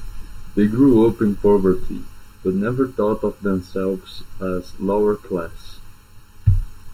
They grew up in poverty, but never thought of themselves as lower class.